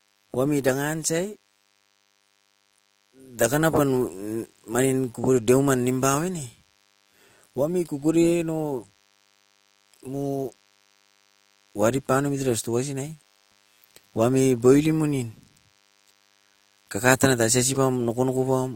wami dangan sai, dakan apan manin kukuna deuman nimpaoni. Wami kukurieno mu waripa nemi tara stua sinai, wami boilim munin. Kakatana ta sesibam nukunuku pam